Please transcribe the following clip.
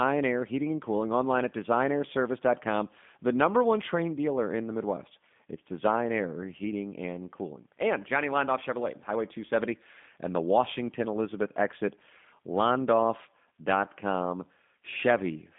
Aire Heating and Cooling online at designairservice.com, the number one Trane dealer in the Midwest. It's Design Aire Heating and Cooling. And Johnny Londoff Chevrolet, Highway 270 and the Washington Elizabeth exit, londoff.com. Chevy,